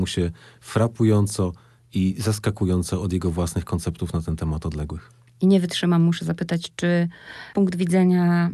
się frapująco i zaskakująco od jego własnych konceptów na ten temat odległych. I nie wytrzymam, muszę zapytać, czy punkt widzenia